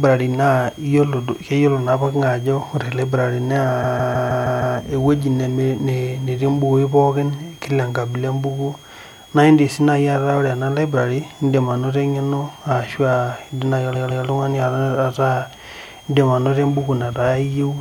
Library na ewueji natii mbukui pooki kila enkabila embuku naindim ainotie engeno arashu indim ataa ainoto embuku